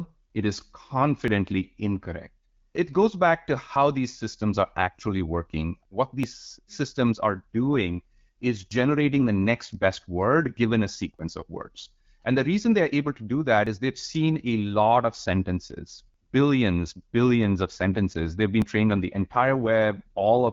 it is confidently incorrect. It goes back to how these systems are actually working. What these systems are doing is generating the next best word given a sequence of words. And the reason they're able to do that is they've seen a lot of sentences, billions, billions of sentences. They've been trained on the entire web, all of